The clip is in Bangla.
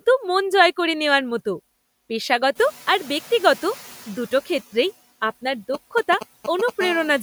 মন জয় করে নেওয়ার মতো! পেশাগত আর ব্যক্তিগত দুটো ক্ষেত্রেই আপনার দক্ষতা অনুপ্রেরণা